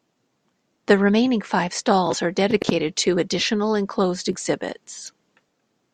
The remaining five stalls are dedicated to additional enclosed exhibits.